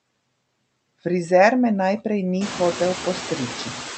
Frizer me najprej ni hotel postriči.